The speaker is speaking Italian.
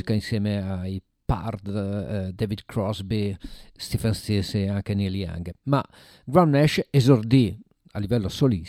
insieme ai Pard, eh, David Crosby, Stephen Stills e anche Neil Young. Ma Graham Nash esordì a livello solista